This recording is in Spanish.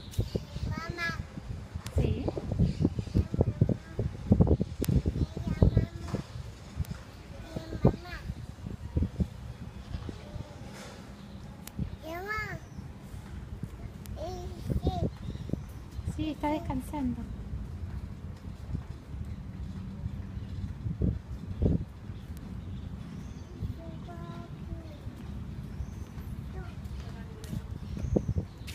Mamá. ¿Sí? Mamá. Mamá. Mamá. sí. Sí, está descansando.